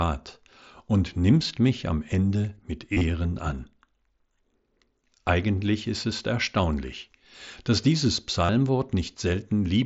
Rat und nimmst mich am Ende mit Ehren an. Eigentlich ist es erstaunlich, dass dieses Psalmwort nicht selten lieben